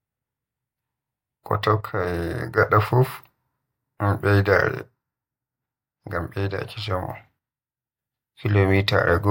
Ko tokkoy gada fuf un beydaare, ngam beydaaki jaamu. Kilomitaare